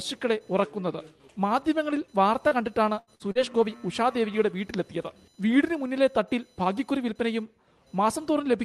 പശുക്കളെ ഉറക്കുന്നത് മാധ്യമങ്ങളിൽ വാർത്ത കണ്ടിട്ടാണ് സുരേഷ് ഗോപി ഉഷാദേവിയുടെ വീട്ടിലെത്തിയത് വീടിന് മുന്നിലെ തട്ടിൽ ഭാഗ്യക്കുറി വിൽപ്പനയും മാസം തോറും